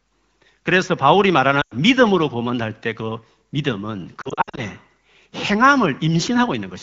그래서 바울이 말하는 믿음으로 고문할 때 그 믿음은 그 안에 행함을 임신하고 있는